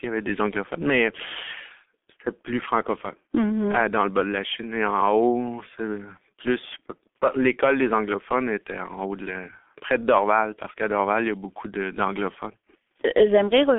il y avait des anglophones, mais c'était plus francophone. Mm-hmm. Dans le bas de la Chine et en haut, c'est plus. L'école des anglophones était en haut de près de Dorval, parce qu'à Dorval, il y a beaucoup d'anglophones. J'aimerais